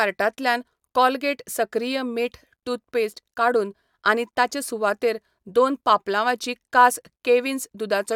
कार्टांतल्यान कोलगेट सक्रिय मीठ टूथपेस्ट काडून आनी ताचे सुवातेर दोन पापलांवाची कास कॅव्हिन्स दुदाचो